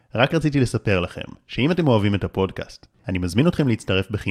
רק רציתי לספר לכם, שאם אתם אוהבים את הפודקאסט, אני מזמין אתכם להצטרף